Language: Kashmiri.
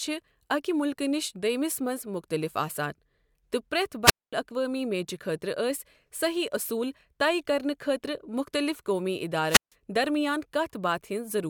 چھِ اکہِ مُلکہٕ نِش دۄیمِس مَنٛز مختٔلِف آسان، تہٕ پرٮ۪تھ الاقوٲمی میچہٕ خٲطرٕ ٲسۍ صٔحیح اوٚصوٗل طے کرنہٕ خٲطرٕ مُختٔلِف قومی ادارن درمیان کتھ باتھہِ ہِنٛز